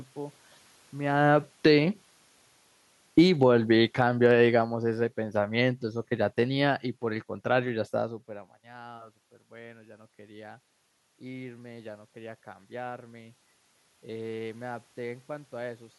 tiempo me adapté y volví y cambié, digamos, ese pensamiento, eso que ya tenía y por el contrario ya estaba súper amañado, súper bueno, ya no quería irme, ya no quería cambiarme. Eh, me adapté en cuanto a eso. ¿Usted